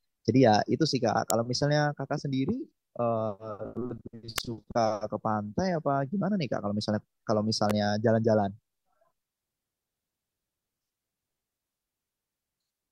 Jadi ya itu sih Kak, kalau misalnya Kakak sendiri eh, lebih suka ke pantai apa gimana nih Kak kalau misalnya kalau misalnya jalan-jalan?